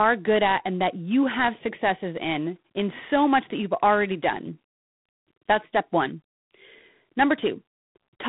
are good at and that you have successes in, in so much that you've already done. That's step one. Number two,